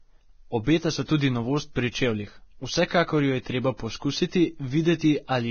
Obeta se tudi novost pri čevljih: 'Vsekakor jo je treba poizkusiti, videti, ali